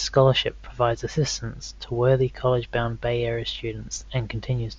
scholarship provides assistance to worthy college-bound Bay Area students, and continues